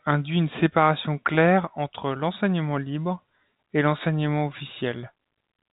induit une séparation claire entre l'enseignement libre et l'enseignement officiel.